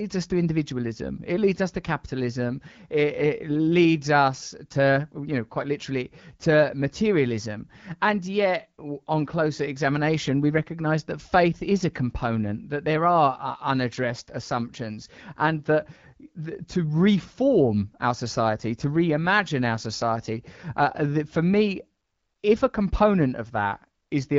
leads us to individualism. It leads us to capitalism. It, it leads us to, you know, quite literally to materialism. And yet, on closer examination, we recognize that faith is a component, that there are uh, unaddressed assumptions, and that to reform our society, to reimagine our society, uh, for me, if a component of that is the